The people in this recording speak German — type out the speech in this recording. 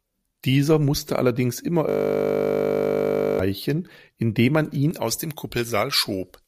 Dieser musste allerdings immer weichen, indem man ihn aus dem Kuppelsaal schob.